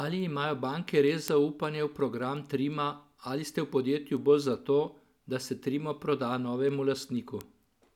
Ali imajo banke res zaupanje v program Trima ali ste v podjetju bolj zato, da se Trimo proda novemu lastniku?